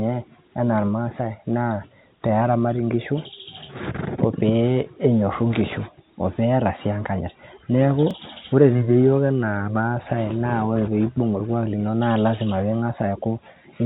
anaa irmaasae naa peramat inkishu , oopee enyoru inkishu. eeta sii enkanyit, neeku ninye iyiok anaa irmaasae ,ore pibung oorkwak lino naa lasima pingas aaku